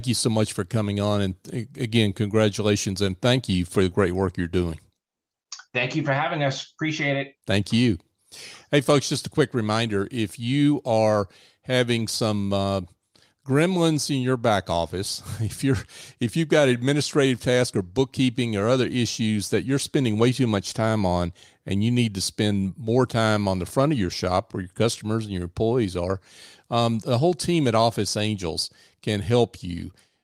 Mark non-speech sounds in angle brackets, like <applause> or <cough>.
you so much for coming on. And again, congratulations and thank you for the great work you're doing. Thank you for having us. Appreciate it. Thank you. Hey, folks, just a quick reminder if you are having some uh, gremlins in your back office <laughs> if you're if you've got administrative tasks or bookkeeping or other issues that you're spending way too much time on and you need to spend more time on the front of your shop where your customers and your employees are um, the whole team at office angels can help you